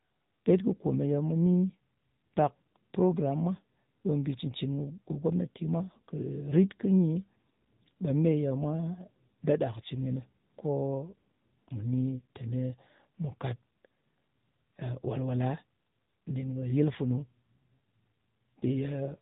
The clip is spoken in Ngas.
Pet kɨ kòmèye mu ni pak program mwa, ko mbì cɨn-cɨn kɨ gomnati mwa kɨ rit kɨ nyi, ɓe meye mwa daɗa kɨ cɨn kɨnɨ, kò mù ni teni mu kàt wàlwala nɗin kɨ yɨl funu, mpì ye